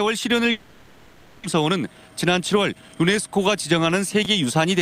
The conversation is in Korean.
세월 시련을 서원은 지난 7월 유네스코가 지정하는 세계 유산이